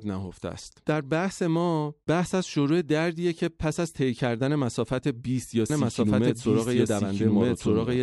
نهفته است. در بحث ما بحث از شروع دردیه که پس از طی کردن مسافت 20 یا 30 کیلومتر سراغ یه دونده ماراتون میاد